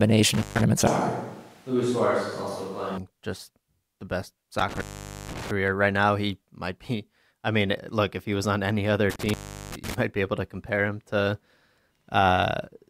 combination tournament soccer. Luis Suarez is also playing just the best soccer career right now. He might be I mean, look, if he was on any other might be able to compare him to, uh,